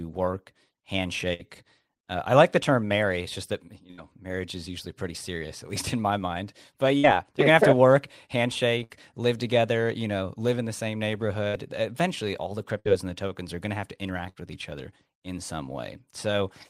work handshake uh, I like the term marry. It's just that you know marriage is usually pretty serious, at least in my mind. But yeah, you're gonna have to work, handshake, live together. You know, live in the same neighborhood. Eventually, all the cryptos and the tokens are gonna have to interact with each other in some way. So